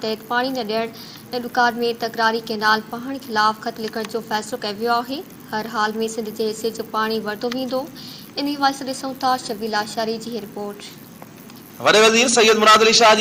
तहत पानी न डुकार में तकरारी नाल पहाड़ खिलाफ़ ख़त लिखण जो फैसलो किया है हर हाल में सिंध के हिस्से जो पाणी वो वेंदो इन हवाले सां था शबीला शारी की रिपोर्ट वडे वज़ीर सैयद मुराद अली शाह की